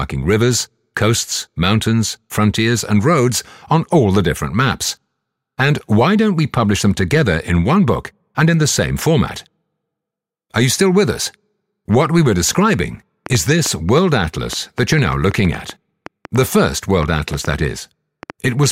marking rivers, coasts, mountains, frontiers, and roads on all the different maps? And why don't we publish them together in one book and in the same format? Are you still with us? What we were describing is this World Atlas that you're now looking at. The first World Atlas, that is. It was